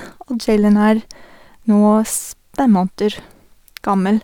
Og Jaylen er nå s fem måneder gammel.